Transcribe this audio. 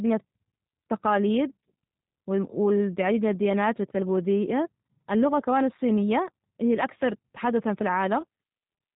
وهذا نخزن فيه البيانات بشكل دائم، عندنا كمان وحدة المعالجة المركزية اللي هي يعتبر عقل الكمبيوتر هي تعالج